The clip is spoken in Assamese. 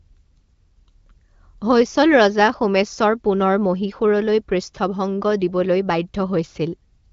হৈশল ৰজা সোমেশ্বৰ পুনৰ মহীশুৰলৈ পৃষ্ঠভংগ দিবলৈ বাধ্য হৈছিল।